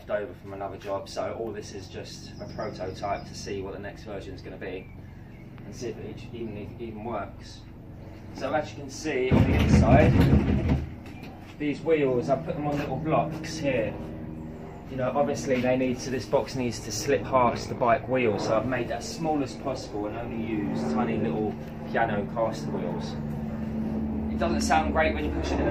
over from another job. So all this is just a prototype to see what the next version is going to be and see if it even, even works. So as you can see on the inside, these wheels, I put them on little blocks here. You know, obviously they need to, this box needs to slip past the bike wheel, so I've made that small as possible and only used tiny little piano caster wheels. It doesn't sound great when you push it in